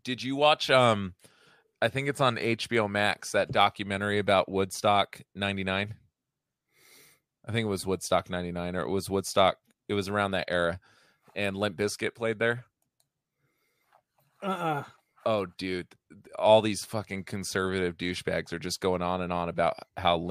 Did you watch um I think it's on HBO Max that documentary about Woodstock 99. I think it was Woodstock 99 or it was Woodstock it was around that era and Limp Bizkit played there. Uh-uh. Oh dude, all these fucking conservative douchebags are just going on and on about how